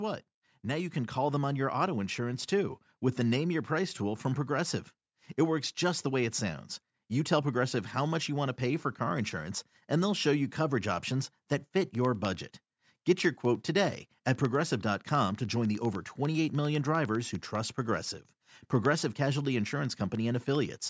what? Now you can call them on your auto insurance too with the Name Your Price tool from Progressive. It works just the way it sounds. You tell Progressive how much you want to pay for car insurance, and they'll show you coverage options that fit your budget. Get your quote today at progressive.com to join the over 28 million drivers who trust Progressive. Progressive Casualty Insurance Company and Affiliates.